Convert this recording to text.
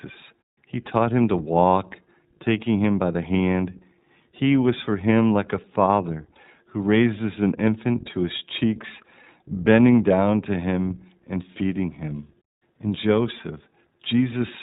He taught him to walk, taking him by the hand. He was for him like a father who raises an infant to his cheeks, bending down to him and feeding him. In Joseph, Jesus